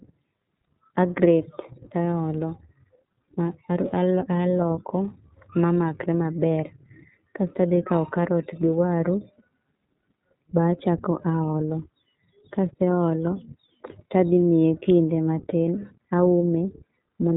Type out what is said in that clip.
A grate taolo, aloko ma makre maber. Kasto adhi kao karot gi waru, be achako aolo. Kaseolo, tadhimiye kinde matin. Aume mondo